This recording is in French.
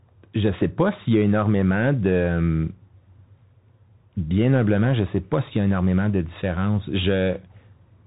je ne sais pas s'il y a énormément de. Bien humblement, je ne sais pas s'il y a énormément de différence. Je,